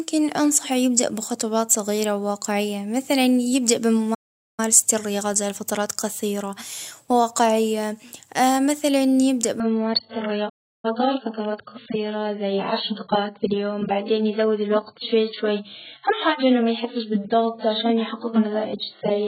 لما يصحى يبدأ شوية بشوية حتى تمارين عشر دقايق تخليه يتحمس، اه يجدر يلجى شريك يتمرن معاه باش تكون فكرة أخف وأحلى والهدف لازم يكون واضح جدامه اه أن تكون